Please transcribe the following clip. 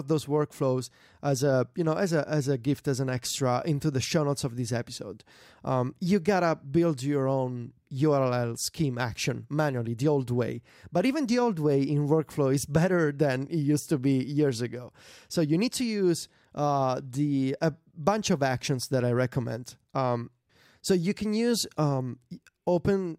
of those workflows as a you know as a as a gift as an extra into the show notes of this episode. Um, you gotta build your own URL scheme action manually, the old way. But even the old way in workflow is better than it used to be years ago. So you need to use uh, the a bunch of actions that I recommend. Um, so you can use um, open